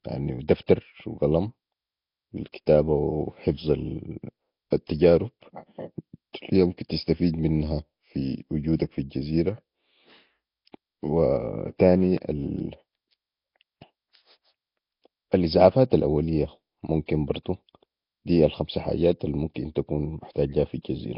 يعني دفتر وقلم للكتابة وحفظ التجارب الهيا ممكن تستفيد منها في وجودك في الجزيرة وتاني الاسعافات الاولية ممكن برضو دي الخمس حجات الممكن تكون محتاج ليها في الجزيرة